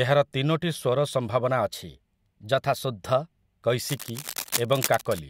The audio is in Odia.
ଏହାର ତିନୋଟି ସ୍ୱର ସମ୍ଭାବନା ଅଛି, ଯଥା ସୁଦ୍ଧ, କୈସିକି ଏବଂ କାକଲି ।